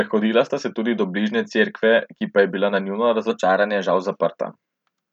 Sprehodila sta se tudi do bližnje cerkve, ki pa je bila na njuno razočaranje žal zaprta.